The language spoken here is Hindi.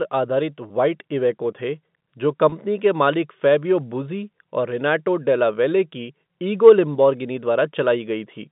आधारित व्हाइट इवेको थे, जो कंपनी के मालिक फैबियो बुज़ी और रेनाटो डेला वैले की इगो लेम्बोर्गिनी द्वारा चलाई गई थी।